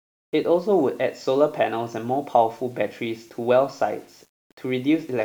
it also would add solar panels and more powerful batteries to well sites to reduce